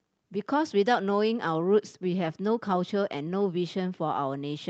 because without knowing our roots we have no culture and no vision for our nation